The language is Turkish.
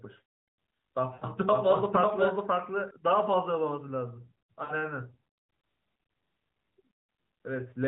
başına. Daha fazla, daha fazla farklı daha fazla olması lazım. Aynen aynen. Evet,